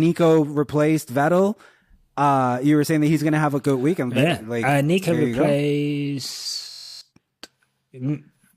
Nico replaced Vettel. Uh, you were saying that he's going to have a good weekend. yeah. Like, uh, Nico replaced. Mm,